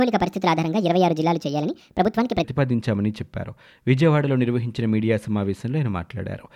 పరిస్థితుల ఆధారంగా ఇరవై ఆరు జిల్లాలు చేయాలని ప్రభుత్వానికి ప్రతిపాదించామని చెప్పారు విజయవాడలో నిర్వహించిన మీడియా సమావేశంలో ఆయన మాట్లాడారు